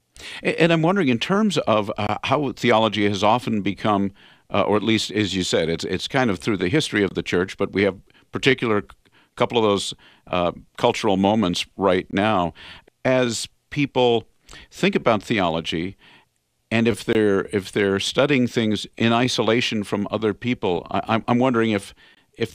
And I'm wondering, in terms of uh, how theology has often become, uh, or at least as you said, it's it's kind of through the history of the church, but we have particular couple of those uh, cultural moments right now as people think about theology and if they're if they're studying things in isolation from other people I, am wondering if if